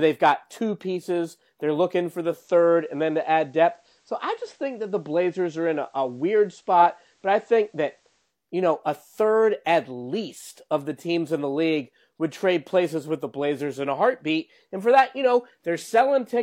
they've got two pieces. They're looking for the third and then to add depth. So I just think that the Blazers are in a, a weird spot, but I think that you know, a third at least of the teams in the league would trade places with the Blazers in a heartbeat. And for that, you know, they're selling